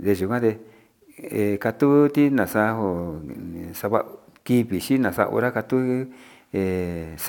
ndeyikuan ndee he katuti naxangua naxati yikuan naxa hora tuu